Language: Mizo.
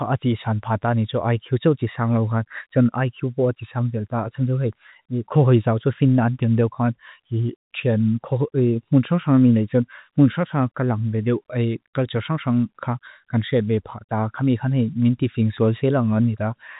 ati san pata, ni tso IQ tso ati sang loo khan, tson IQ po ati sang deo ta, tson tso hei kohoi zao tso fin nandion deo khan. Mun shong shong mi nei tson, mun shong shong kalang be deo, kalcha shong shong ka kan shed vei pata, kan mi khan hei minti fin tso selang ani ta,